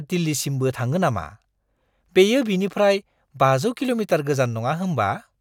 दिल्लीसिमबो थाङो नामा! बेयो बेनिफ्राय 500 किल'मिटार गोजान नङा होमबा?